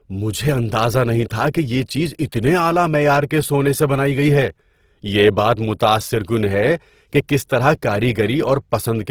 مجھے اندازہ نہیں تھا کہ یہ چیز اتنے اعلی معیار کے سونے سے بنائی گئی ہے۔ یہ بات متاثر کن ہے کہ کس طرح کاریگری اور پسند کے